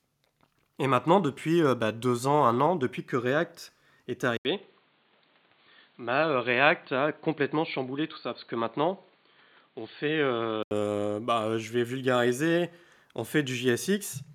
Et maintenant, depuis euh, bah, deux ans, un an, depuis que React est arrivé, bah, euh, React a complètement chamboulé tout ça. Parce que maintenant, on fait, euh, bah, je vais vulgariser, on fait du JSX,